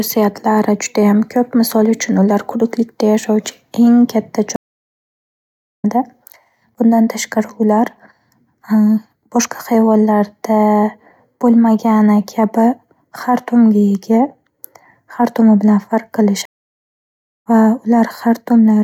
xususiyatlari judayam ko'p. Misol uchun, ular quruqlikda yashovchi eng katta hisoblanadi. Bundan tashqari ular boshqa hayvonlarda bo'lmagani kabi xartumga ega, xartumi bilan farq qilishadi va ular xartumlari